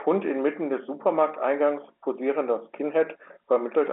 Hund inmitten des Supermarkteingangs posierender Skinhead vermittelt ein